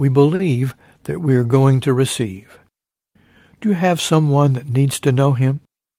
we believe that we are going to receive. Do you have someone that needs to know him?